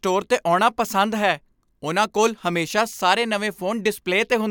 Store 'ਤੇ ਆਉਣਾ ਪਸੰਦ ਹੈ। ਉਹਨਾਂ ਕੋਲ ਹਮੇਸ਼ਾ ਸਾਰੇ ਨਵੇਂ ਫ਼ੋਨ ਡਿਸਪਲੇ 'ਤੇ